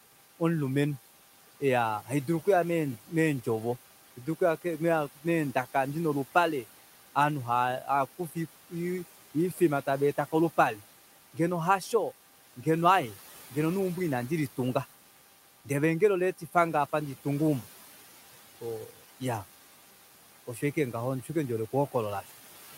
omulumenhu iyaa haidulu okuya meendjovo haidulu okuya meendaka ndina olupale ovanhu havakufa iifima taveeta kolupale ngeno hasho ngeno aaye ngeno neumbo inandi litunga ndee evaengeli olaetifange apa nditunge eumbo oo iyaa osho ashike ngaho osho ashike ndihole okuhokolola aasho